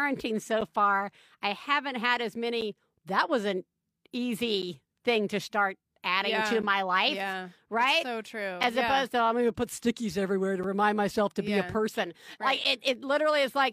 parenting so far, I haven't had as many. That was an easy thing to start adding yeah. to my life. Yeah. Right? so true. As yeah. opposed to I'm going to put stickies everywhere to remind myself to be a person. Right. Like it, it literally is like,